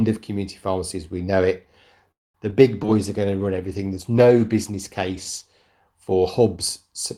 of community pharmacies, we know it. The big boys are going to run everything. There's no business case for hubs